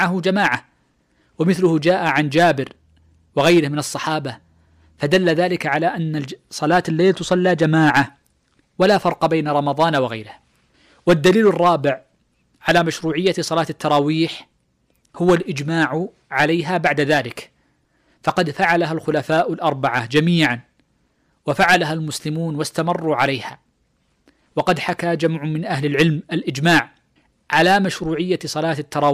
معه جماعة ومثله جاء عن جابر وغيره من الصحابة فدل ذلك على أن صلاة الليل تصلى جماعة ولا فرق بين رمضان وغيره والدليل الرابع على مشروعية صلاة التراويح هو الإجماع عليها بعد ذلك فقد فعلها الخلفاء الأربعة جميعا وفعلها المسلمون واستمروا عليها وقد حكى جمع من أهل العلم الإجماع على مشروعية صلاة التراويح